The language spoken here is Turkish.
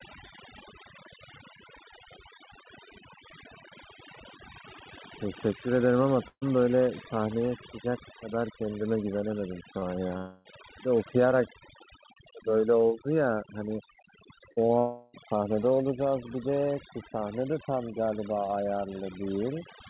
Teşekkür ederim ama tam böyle sahneye çıkacak kadar kendime güvenemedim şu an ya. Bir de okuyarak da böyle oldu ya hani o sahnede olacağız bir de ki sahne de tam galiba ayarlı değil.